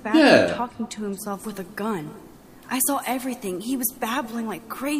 bathroom yeah. talking to himself with a gun. I saw everything. He was babbling like crazy.